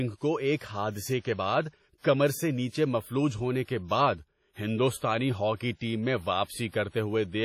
سنگھ کو ایک حادثے کے بعد کمر سے نیچے مفلوج ہونے کے بعد ہندوستانی ہاکی ٹیم میں واپسی کرتے ہوئے